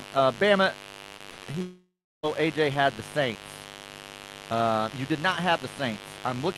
Uh, Bama, he's AJ had the Saints. Uh, you did not have the Saints. I'm looking